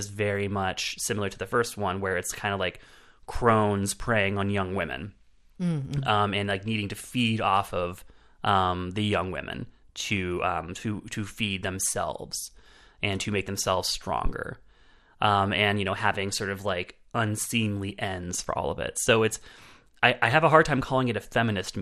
is very much similar to the first one where it's kind of like crones preying on young women mm-hmm. um, and like needing to feed off of um, the young women to um, to to feed themselves and to make themselves stronger um, and you know having sort of like unseemly ends for all of it so it's I, I have a hard time calling it a feminist